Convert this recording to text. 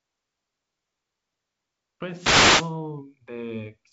Pues trato de, si